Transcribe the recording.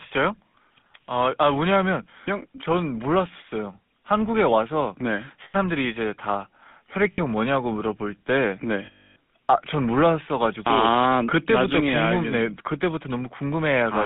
진짜요? 아, 아 왜냐하면 형... 전 몰랐었어요. 한국에 와서 네. 사람들이 이제 다 혈액형 뭐냐고 물어볼 때 네. 아, 전 몰랐어가지고 아, 그때부터 궁금, 알게... 네, 그때부터 너무 궁금해가지고